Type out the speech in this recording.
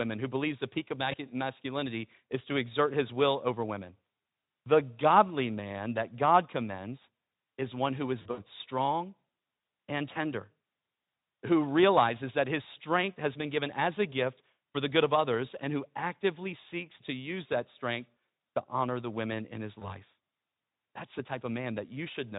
women, who believes the peak of masculinity is to exert his will over women. The godly man that God commends is one who is both strong and tender, who realizes that his strength has been given as a gift for the good of others and who actively seeks to use that strength to honor the women in his life. That's the type of man that you should